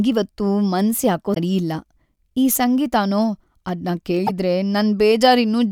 ನಂಗಿವತ್ತು ಮನ್ಸ್‌ ಯಾಕೋ ಸರಿಯಿಲ್ಲ.. ಈ ಸಂಗೀತನೋ.. ಅದ್ನ ಕೇಳ್ತಿದ್ರೆ ನನ್ ಬೇಜಾರಿನ್ನೂ